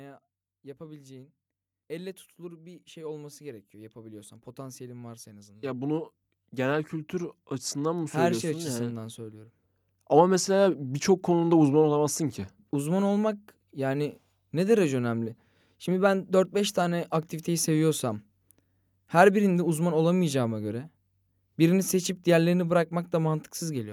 veya yapabileceğin elle tutulur bir şey olması gerekiyor yapabiliyorsan. Potansiyelin varsa en azından. Ya bunu genel kültür açısından mı söylüyorsun? Her şey açısından yani? söylüyorum. Ama mesela birçok konuda uzman olamazsın ki. Uzman olmak yani ne derece önemli? Şimdi ben 4-5 tane aktiviteyi seviyorsam her birinde uzman olamayacağıma göre birini seçip diğerlerini bırakmak da mantıksız geliyor